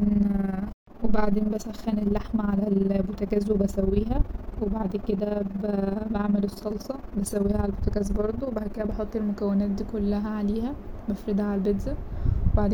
وبعدين- وبعدين بسخن اللحمة على البوتجاز وبسويها وبعد كده ب- بعمل الصلصة بسويها على البوتجاز برضه وبعد كده بحط المكونات دي كلها عليها بفردها على البيتزا وبعد